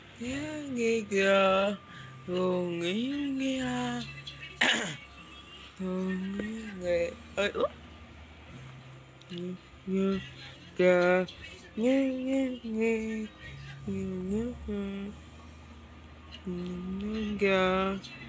nghe nghe gờ ngủ nghĩ nghe ngủ à. nghĩ nghe ơi út nghe gờ nghe nghe nghe nghe nghe nghe nghe